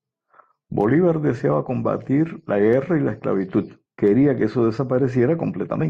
Bolívar deseaba combatir la guerra y la esclavitud, quería que eso desapareciera completamente.